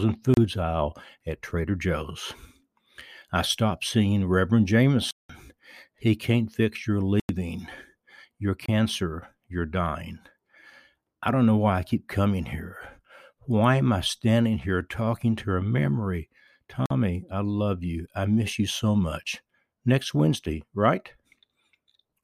foods aisle at Trader Joe's. I stopped seeing Reverend Jameson. He can't fix your leaving, your cancer, your dying. I don't know why I keep coming here. Why am I standing here talking to a memory? Tommy, I love you. I miss you so much. Next Wednesday, right?